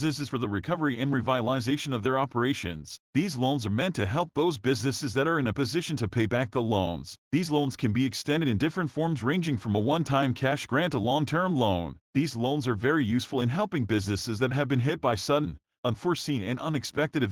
businesses for the recovery and revitalization of their operations. These loans are meant to help those businesses that are in a position to pay back the loans. These loans can be extended in different forms ranging from a one-time cash grant to long-term loan. These loans are very useful in helping businesses that have been hit by sudden, unforeseen and unexpected